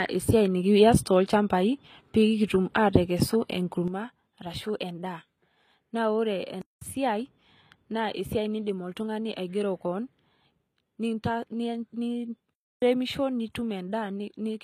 esiai nikiass toolchambai pee kitum aatekesu enkurma arashu endaa. Naa ore ena siai naa esiai naidim oltungani aigero kewon nieremisho nitum endaa nikesu